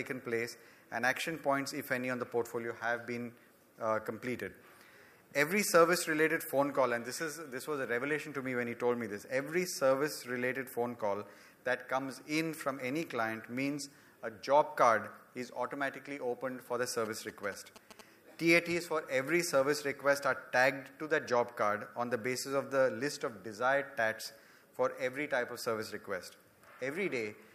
taken place and action points, if any, on the portfolio have been uh, completed. Every service-related phone call, and this, is, this was a revelation to me when he told me this, every service-related phone call that comes in from any client means a job card is automatically opened for the service request. TATs for every service request are tagged to that job card on the basis of the list of desired TATs for every type of service request. Every day,